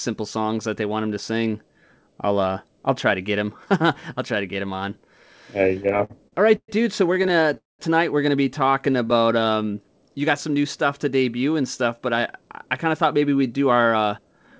simple songs that they want him to sing i'll uh i'll try to get him i'll try to get him on there you go all right dude so we're gonna tonight we're gonna be talking about um you got some new stuff to debut and stuff but i i kind of thought maybe we'd do our uh